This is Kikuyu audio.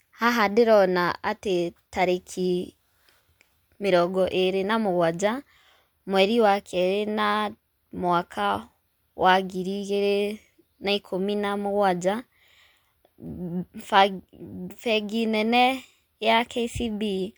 Haha ndĩrona atĩ tarĩkĩ mĩrongo ĩrĩ na mũgwanja, mweri wa kerĩ na mwaka wa ngiri igĩrĩ na ikũmi na mũgwanja, ba bengi nene ya KCB